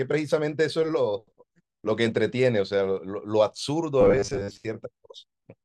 precisamente eso es lo, lo que entretiene, o sea, lo, lo absurdo a veces de ciertas cosas.